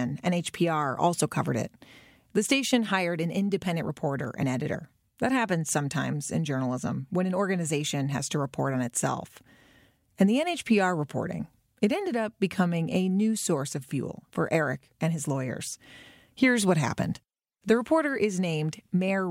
NHPR, also covered it. The station hired an independent reporter and editor. That happens sometimes in journalism when an organization has to report on itself. And the NHPR reporting, it ended up becoming a new source of fuel for Eric and his lawyers. Here's what happened the reporter is named Mayor